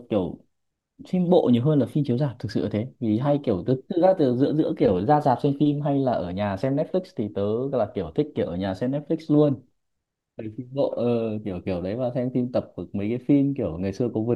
kiểu phim bộ nhiều hơn là phim chiếu rạp thực sự là thế vì hay kiểu tớ thực ra từ giữa giữa kiểu ra rạp xem phim hay là ở nhà xem Netflix thì tớ là kiểu thích kiểu ở nhà xem Netflix luôn Tại phim bộ ờ, kiểu kiểu đấy và xem phim tập của mấy cái phim kiểu ngày xưa có vượt